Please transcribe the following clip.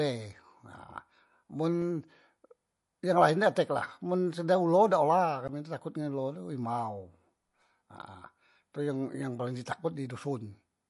pule nah mun yang laen tu dak tek lah men sekedar ulo tu dak olah kami tu takut dengan ulo tu, himau nah itu yang paling ditakot di doson.